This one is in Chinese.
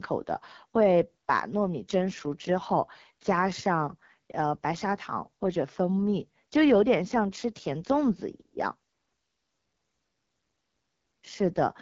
口的，会把糯米蒸熟之后加上呃白砂糖或者蜂蜜，就有点像吃甜粽子一样。是的，